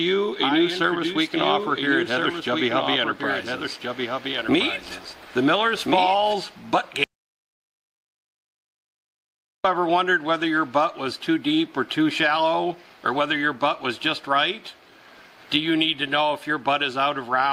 I introduce to you a new service we can offer here at Heather's Chubby Hubby Enterprises. Meet the Miller's Falls Butt ever wondered whether your butt was too deep or too shallow or whether your butt was just right? Do you need to know if your butt is out of